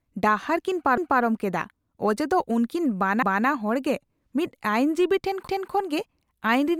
ᱰᱟᱦᱟᱨ ᱠᱤᱱ ᱯᱟᱨᱚᱢ ᱠᱮᱫᱟ, ᱚᱡᱮ ᱫᱚ ᱩᱱᱠᱤᱱ ᱵᱟᱱᱟ ᱦᱚᱲ ᱜᱮ ᱢᱤᱫ ᱟᱹᱭᱤᱱ ᱡᱤᱵᱤ ᱴᱷᱮᱱ ᱠᱷᱚᱱᱜᱮ ᱟᱭᱤᱱ